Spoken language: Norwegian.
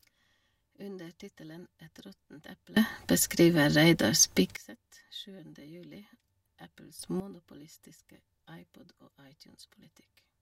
Under tittelen «Et råttent eple» beskriver Reidar Spigseth 7. juli Apples monopolistiske iPod- og iTunes-politikk.